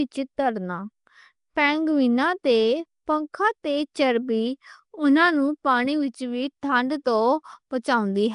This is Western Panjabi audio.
وچ ترنا۔ پینگوئناں دے پر اتے چربی اوہناں نوں پانی وچ ٹھنڈ توں بچاندی